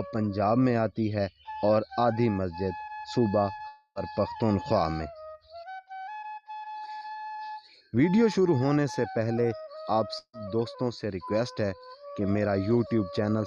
पंजाब में आती है और आधी मस्जिद सूबा पख्तनख्वा में वीडियो शुरू होने से पहले आप सब दोस्तों से रिक्वेस्ट है कि मेरा यूट्यूब चैनल